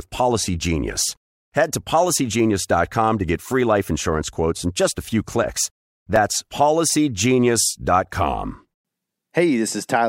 with Policy Genius. Head to policygenius.com to get free life insurance quotes in just a few clicks. That's policygenius.com. Hey, this is Tyler